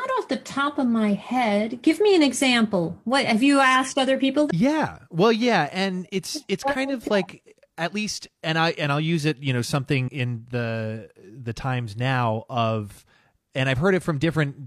off the top of my head. Give me an example. What have you asked other people Yeah. Well, yeah, and it's it's kind of like at least and I and I'll use it, you know, something in the the times now of and I've heard it from different